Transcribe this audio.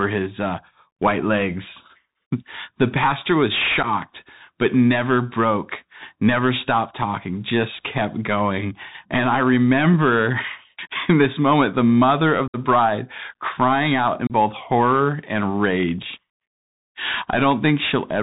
his uh, white legs. the pastor was shocked but never broke, never stopped talking, just kept going. And I remember in this moment, the mother of the bride crying out in both horror and rage. I don't think she'll ever